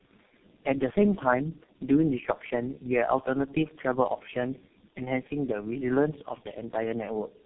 at the same time during disruption you have alternative travel option enhancing the resilience of the entire network